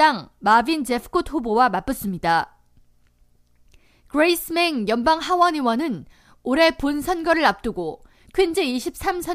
마빈 제프콧 후보와 맞붙습니다. 그레이스 맹 연방 하원 의원은 올해 본 선거를 앞두고 퀸즈 23선거구의